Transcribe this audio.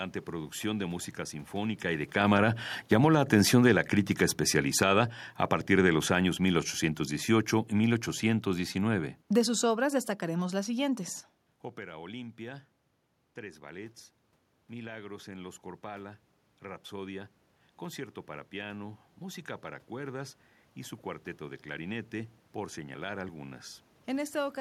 producción de música sinfónica y de cámara llamó la atención de la crítica especializada a partir de los años 1818 y 1819. De sus obras destacaremos las siguientes. Ópera Olimpia, tres ballets, milagros en los Corpala, Rapsodia, concierto para piano, música para cuerdas y su cuarteto de clarinete, por señalar algunas. En esta